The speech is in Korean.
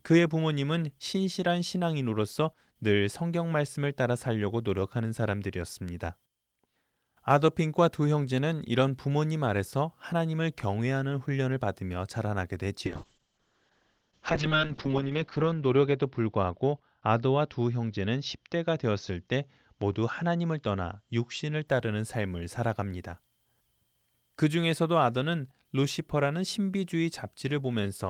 그의 부모님은 신실한 신앙인으로서 늘 성경 말씀을 따라 살려고 노력하는 사람들이었습니다. 아더핑과 두 형제는 이런 부모님 아래서 하나님을 경외하는 훈련을 받으며 자라나게 되지요. 하지만 부모님의 그런 노력에도 불구하고 아더와 두 형제는 10대가 되었을 때 모두 하나님을 떠나 육신을 따르는 삶을 살아갑니다. 그 중에서도 아더는 루시퍼라는 신비주의 잡지를 보면서